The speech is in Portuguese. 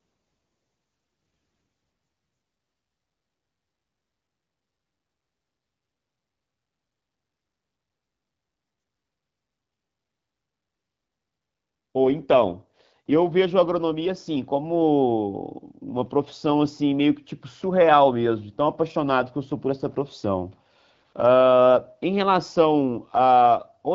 Ou então, eu vejo a agronomia, assim, como uma profissão, assim, meio que tipo surreal mesmo, de tão apaixonado que eu sou por essa profissão. Ah, em relação a